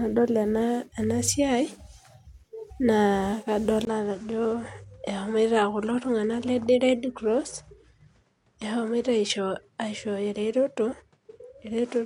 tenadol ena siai. naa kadamu ajo eshomoito kulo tunganak aisho eretoto.